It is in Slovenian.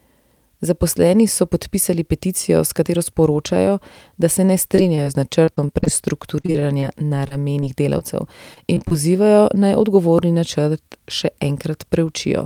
Zaposleni so podpisali peticijo, s katero sporočajo, da se ne strinjajo z načrtom prestrukturiranja na ramenih delavcev, in pozivajo, naj odgovorni načrt še enkrat preučijo.